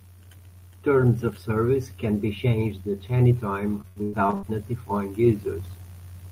Terms of service can be changed at any time without notifying users.